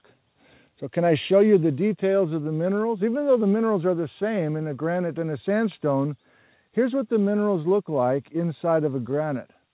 So can I show you the details of the minerals? Even though the minerals are the same in a granite and a sandstone, here's what the minerals look like inside of a granite.